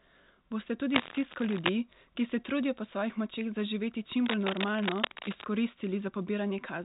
Boste tudi stisko ljudi, ki se trudijo po svojih močeh zaživeti čim bolj normalno, izkoristili za pobiranje